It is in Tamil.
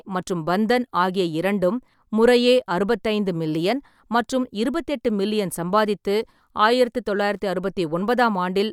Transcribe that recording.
மற்றும் பந்தன் ஆகிய இரண்டும் முறையே அறுபத்தைந்து மில்லியன் மற்றும் இருபத்தெட்டு மில்லியன் சம்பாதித்து ஆயிரத்து தொள்ளாயிரத்து அறுபத்தி ஒன்பதாம் ஆண்டில்